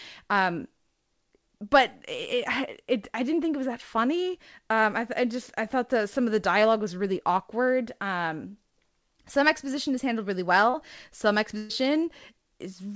Um, but it, it, I didn't think it was that funny. Um, I, I just I thought that some of the dialogue was really awkward. Um, some exposition is handled really well. Some exposition is